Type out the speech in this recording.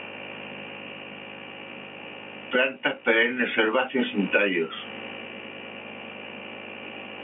Plantas perennes herbáceas sin tallos.